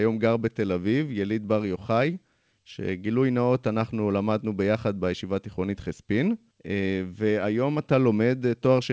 היום גר בתל אביב, יליד בר יוחאי, שגילוי נאות, אנחנו למדנו ביחד בישיבה תיכונית חספין, uh, והיום אתה לומד uh, תואר